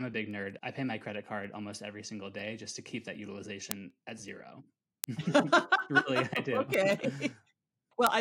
a big nerd, I pay my credit card almost every single day just to keep that utilization at zero. really, I do. Okay. Well, I